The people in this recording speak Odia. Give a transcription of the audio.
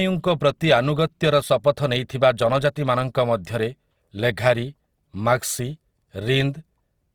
ହୁମାୟୁଁଙ୍କ ପ୍ରତି ଆନୁଗତ୍ୟର ଶପଥ ନେଇଥିବା ଜନଜାତିମାନଙ୍କ ମଧ୍ୟରେ ଲେଘାରି, ମାଗ୍‌ସି , ରିନ୍ଦ୍